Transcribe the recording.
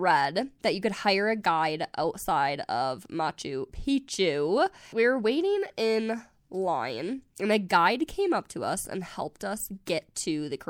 read that you could hire a guide outside of Machu Picchu. We were waiting in line. And a guide came up to us and helped us get to the